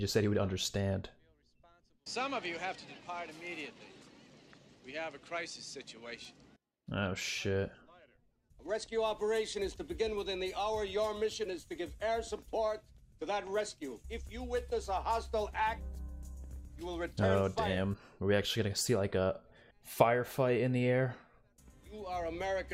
just said he would understand. Some of you have to depart immediately. We have a crisis situation. Oh, shit. A rescue operation is to begin within the hour. Your mission is to give air support to that rescue. If you witness a hostile act, you will return Oh, fire. damn. Are we actually going to see, like, a firefight in the air? You are America's